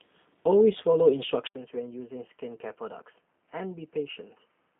always follow instructions when using skincare products and be patient